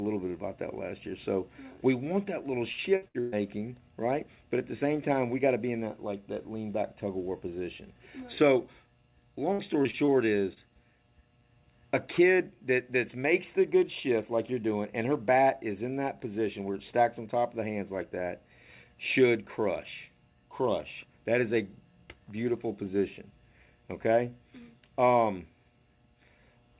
little bit about that last year. So we want that little shift you're making, right? But at the same time, we got to be in that like that lean back tug of war position. Right. So long story short is a kid that that makes the good shift like you're doing and her bat is in that position where it stacks on top of the hands like that should crush. Crush. That is a beautiful position. Okay? Mm-hmm. Um